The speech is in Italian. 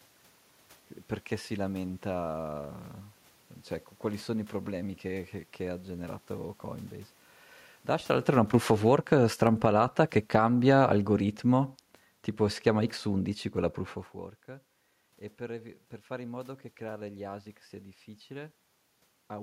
perché si lamenta, cioè quali sono i problemi che, che, che ha generato Coinbase. Dash tra l'altro è una proof of work strampalata che cambia algoritmo, tipo si chiama X11 quella proof of work, e per, per fare in modo che creare gli ASIC sia difficile ha